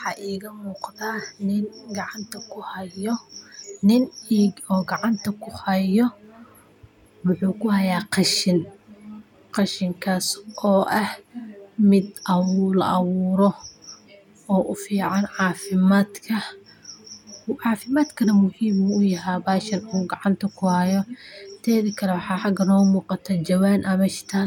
waxaa iga muqda nin gacanta ku hayo nin oo gacanta ku hayo muxuu ku haya qashin, qashinkas oo ah mid la aburo oo u fican cafimaadka cafimaadkana muhiim ayu uyahay bahashan gacanta u kuhayo tedha kale waxaa xaga noga muqata jawan aa mesh tala